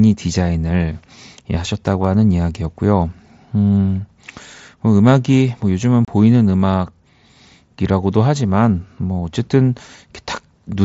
디자인을 예, 하셨다고 하는 이야기였고요. 음, 뭐 음악이 뭐 요즘은 보이는 음악이라고도 하지만 뭐 어쨌든 이렇게 탁